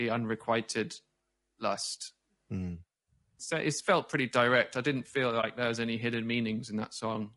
unrequited lust. Mm. So it's felt pretty direct. I didn't feel like there was any hidden meanings in that song.